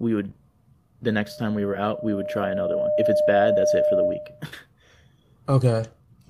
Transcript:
we would. The next time we were out, we would try another one. If it's bad, that's it for the week. okay.